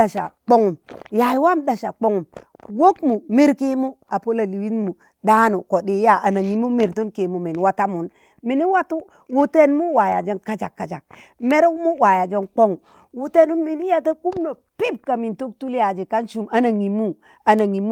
ɗasa kọngụm, yaaj wam ɗasa kangụm, wọk mụ mịr kịmụ a pọ lalịịnmụ ɗaanụ kọɗị ya, anangịmụ mịr tuum kịmụ mịn wata mụn, mịnị watụ wụtẹn mụ wa yaajọ kajak kajak, mẹrug mụ ma yaajọ kọng wutẹnụm mịnị ya da kụmnụ pịp ka mịn tọk tụl yaajị ka sụm anangịmụ anangimu